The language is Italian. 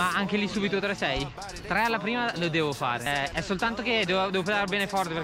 Ma anche lì subito 3-6. 3 alla prima lo devo fare. Eh, è soltanto che devo, devo pedare bene forte